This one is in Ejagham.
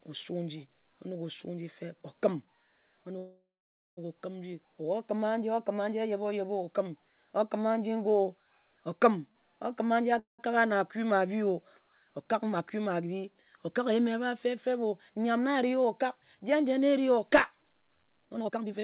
osu-nji, onok osu-nji feb, okim, onok okǝm, okǝm nji eyeb-o-yeb-o, okǝm, okǝm nji-ngo okǝm okǝm nji akak-gha na a-kui ma-bhi-o, okǝm, okak a-kui-ma-bhi, okak nyam, ejen-jen na eri-o, okak, okak eyim feb-feb onok-okǝm, ehbi